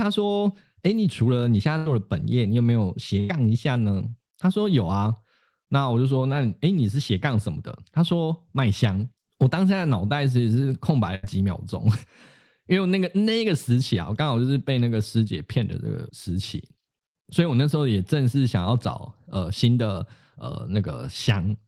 他说：“哎，你除了你现在做的本业，你有没有斜杠一下呢？”他说：“有啊。”那我就说：“那哎，你是斜杠什么的？”他说：“卖香。”我当下的脑袋其实是空白了几秒钟，因为那个那个时期啊，我刚好就是被那个师姐骗的这个时期，所以我那时候也正是想要找呃新的。呃，那个香，